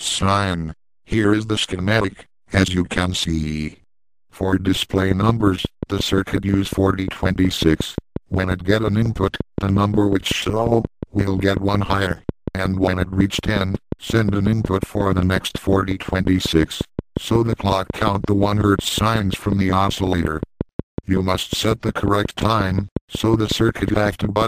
sign. Here is the schematic, as you can see. For display numbers, the circuit use 4026. When it get an input, the number which show, will get one higher. And when it reach 10, send an input for the next 4026. So the clock count the 1 Hz signs from the oscillator. You must set the correct time, so the circuit back to